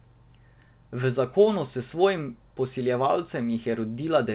V zakonu s svojim posiljevalcem jih je rodila